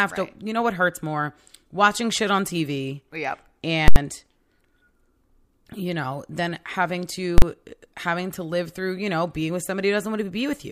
have right. to. You know what hurts more? Watching shit on TV. Yep. And you know, than having to having to live through, you know, being with somebody who doesn't want to be with